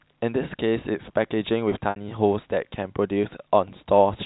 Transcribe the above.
in this case it's packaging with tiny holes that can produce on store